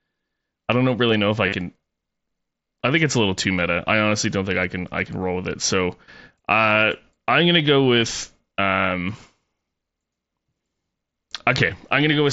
i don't know, really know if i can i think it's a little too meta i honestly don't think i can i can roll with it so uh i'm gonna go with um okay i'm gonna go with